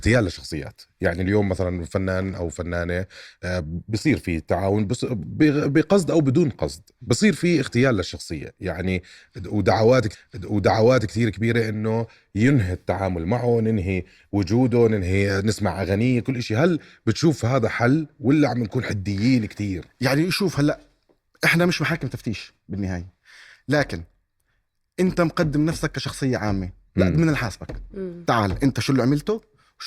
اغتيال للشخصيات يعني اليوم مثلا فنان او فنانه بصير في تعاون بقصد او بدون قصد بصير في اغتيال للشخصيه يعني ودعوات كثير كبيره انه ينهي التعامل معه ننهي وجوده ننهي نسمع اغانيه كل شيء هل بتشوف هذا حل ولا عم نكون حديين كثير يعني شوف هلا احنا مش محاكم تفتيش بالنهايه لكن انت مقدم نفسك كشخصيه عامه لا من حاسبك تعال انت شو اللي عملته شو